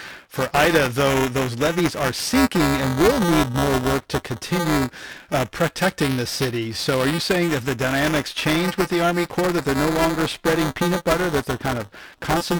for Ida, though those levees are sinking and will need more work to continue uh, protecting the city. So, are you saying that the dynamics change with the Army Corps that they're no longer spreading peanut butter, that they're kind of concentrating